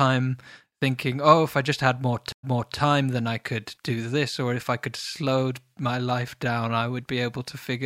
time thinking, oh, if I just had more time, then I could do this, or if I could slow my life down, I would be able to figure